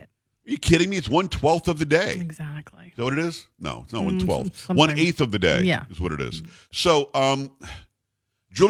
Are you kidding me? It's one twelfth of the day. Exactly. Is that what it is? No, it's not one mm, twelfth. One eighth of the day yeah. is what it is. So um,